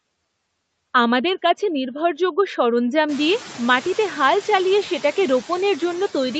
আমাদের কাছে নির্ভরযোগ্য সরঞ্জাম দিয়ে মাটিতে হাল চালিয়ে সেটাকে রোপণের জন্য তৈরি